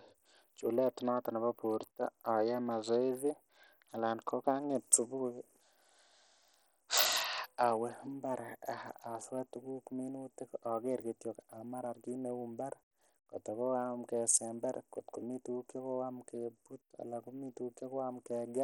chulet noton nebo borto ayoe mazoezi anan ko kaang'et subui awe mbar aswee tuguk minutik oker kityok kit neuu mbar kot ko koyam kesember mbar kot komii tuguk chekoyam kebut anan komii tuguk chekoyam kekes